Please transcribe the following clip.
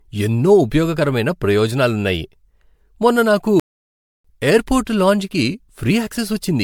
ఎన్నో ఉపయోగకరమైన ప్రయోజనాలున్నాయి. మొన్న నాకు ఎయిర్పోర్ట్ లాంజ్కి ఫ్రీ యాక్సెస్ వచ్చింది.